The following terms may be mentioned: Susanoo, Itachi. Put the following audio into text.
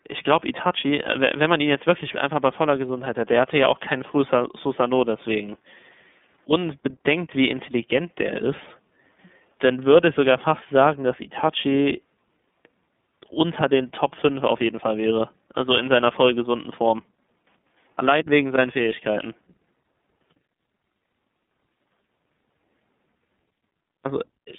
ich glaube, Itachi, äh, we- wenn man ihn jetzt wirklich einfach bei voller Gesundheit hätte, der hatte ja auch keinen Fusa- Susanoo deswegen. Und bedenkt, wie intelligent der ist, dann würde ich sogar fast sagen, dass Itachi unter den Top 5 auf jeden Fall wäre. Also in seiner voll gesunden Form. Allein wegen seinen Fähigkeiten. Also ich,